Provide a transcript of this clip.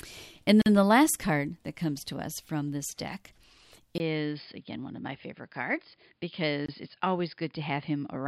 And then the last card that comes to us from this deck is again one of my favorite cards because it's always good to have him